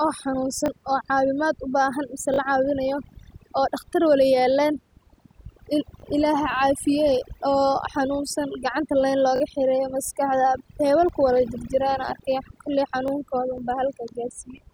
o xanunsan o cawimad ubahan mise lacawinayo daqtar wada yalan, Ilah hacafiye oo xanunsa gacanta lin ogaxiran, maskaxda bebal kuwada bebal jirjiran aa are koley xanunkoda umba halka garsiye